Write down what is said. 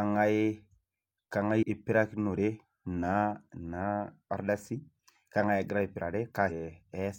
kengae egira aipirare